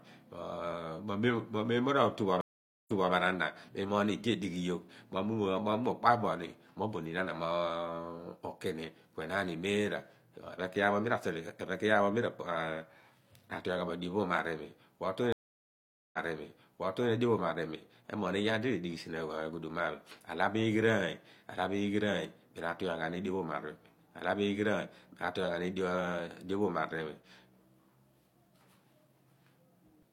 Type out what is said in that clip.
mo memmoh rotubo omaar ana mo imooghni idi edighi yoogh, mo mughu mo upaar booni oboh oniin ana mukuni kuolo enaan imeerah ephen kuiyaar pho mi raatughian gha bo dio pho umaar bo imi otughian adiopho umaar bo imi emuughni iyaar diredighi ghan sien a ghuduum mo a mi alha pho eghiraany alha pho eghiiraany mi r'aatughian ghaa ni dio pho umaar no limi rowah